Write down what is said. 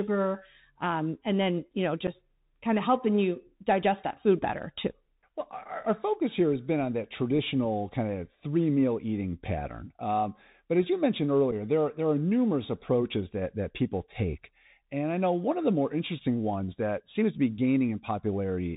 sugar um, and then you know just kind of helping you digest that food better too well our, our focus here has been on that traditional kind of three meal eating pattern um, but as you mentioned earlier there are, there are numerous approaches that that people take and I know one of the more interesting ones that seems to be gaining in popularity